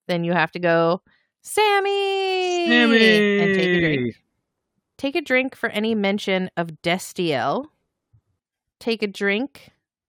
then you have to go Sammy, Sammy! and take a drink. Take a drink for any mention of Destiel take a drink